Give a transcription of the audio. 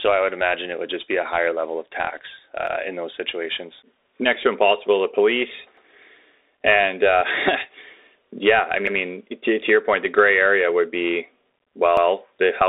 So I would imagine it would just be a higher level of tax uh, in those situations. Next to impossible to police. And uh, yeah, I mean, to, to your point, the gray area would be well, the